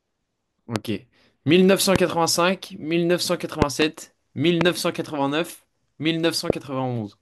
Ok. 1985, 1987, 1989, 1991.